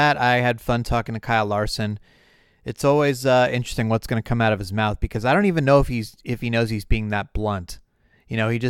that. I had fun talking to Kyle Larson. It's always uh, interesting what's going to come out of his mouth because I don't even know if he's if he knows he's being that blunt. You know, he just